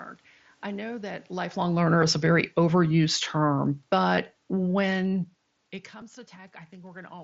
I know that lifelong learner is a very overused term, but when it comes to tech, I think we're going to